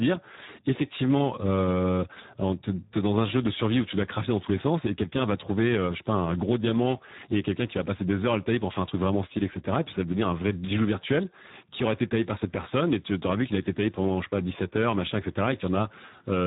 dire effectivement, euh, es dans un jeu de survie où tu dois crafter dans tous les sens et quelqu'un va trouver, euh, je sais pas, un gros diamant et quelqu'un qui va passer des heures à le tailler pour faire un truc vraiment stylé, etc. Et puis ça va devenir un vrai bijou virtuel qui aura été taillé par cette personne et tu auras vu qu'il a été taillé pendant, je sais pas, 17 heures, machin, etc. Et qu'il y en a euh,